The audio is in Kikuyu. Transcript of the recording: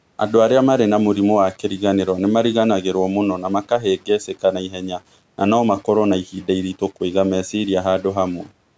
Andũ arĩa marĩ na mũrimũ wa kĩriganĩro nĩ mariganagĩrũo mũno na makahĩngĩcĩka na ihenya na no makorũo na ihinda iritũ kũiga meciria handũ hamwe.